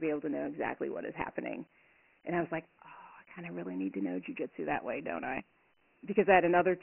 be able to know exactly what is happening. And I was like, Oh, I kind of really need to know jujitsu that way, don't I? Because I had another